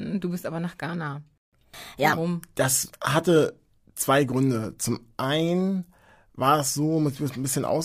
Du bist aber nach Ghana. Ja, Warum? das hatte zwei Gründe. Zum einen war es so, muss ich ein bisschen